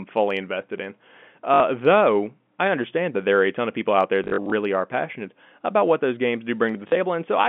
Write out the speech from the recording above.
fully invested in. Uh, though I understand that there are a ton of people out there that really are passionate about what those games do bring to the table, and so I